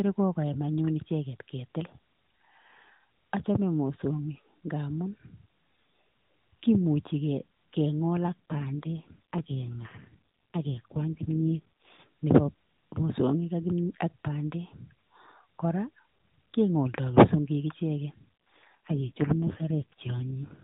ko koyaam anyun icheget ketil. Achome mosong'iik ngamun kimuchi kingol ak bandek ak keng'aa ak kekwany kimiet nebo mosong'iik ak bandek. Kora kingoldoo musongiik ichegen ak kechul musarek cheonyiny.